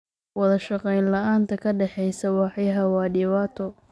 Wadashaqeyn la'aanta ka dhexeysa waaxyaha waa dhibaato.